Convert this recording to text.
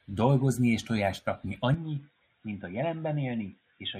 Dolgozni és tojást rakni, annyi, mint a jelenben élni és a